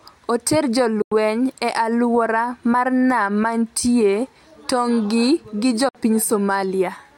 oter jolweny e aluora mar nam manitie tungni gi jo piny Somalia